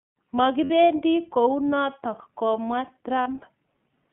Makipendii kounotok ...komwa trump